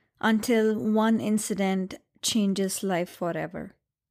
until one incident changes life forever.